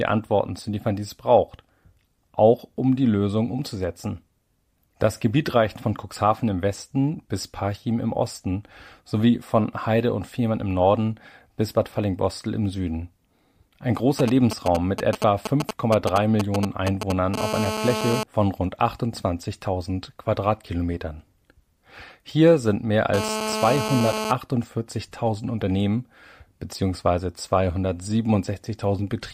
Antworten zu liefern, die es braucht, auch um die Lösung umzusetzen. Das Gebiet reicht von Cuxhaven im Westen bis Parchim im Osten sowie von Heide und Fehmarn im Norden bis Bad Fallingbostel im Süden. Ein großer Lebensraum mit etwa 5,3 Millionen Einwohnern auf einer Fläche von rund 28.000 Quadratkilometern. Hier sind mehr als 248.000 Unternehmen beziehungsweise 267.000 Betriebe